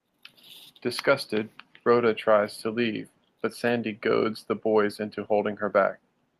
Disgusted, Rhoda tries to leave, but Sandy goads the boys into holding her back.